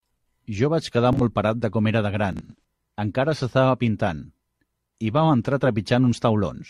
Jo vaig quedar molt parat de com era de gran; encara s'estava pintant, i vam entrar trepitjant uns taulons.